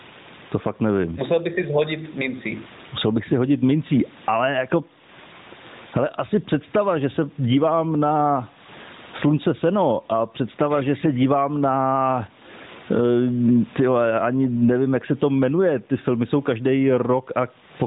To fakt nevím. Musel bych si zhodit mincí. Musel bych si hodit mincí, ale jako... Hele, asi představa, že se dívám na slunce seno a představa, že se dívám na eh, tyjo, ani nevím, jak se to jmenuje, ty filmy jsou každý rok a po